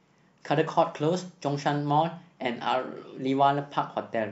Caldecott Close Zhongshan Mall and Aliwal Park Hotel